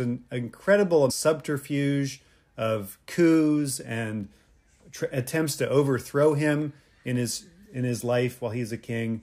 an incredible subterfuge, of coups, and tr- attempts to overthrow him in his in his life while he's a king.